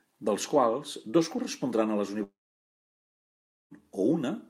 Dels quals, dos correspondran a les o una